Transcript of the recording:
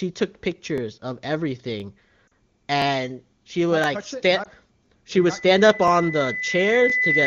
took pictures of everything and she would like stand she would stand up on the chairs to get